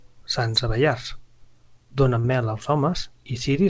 sants abellars, donen mel als homes i ciris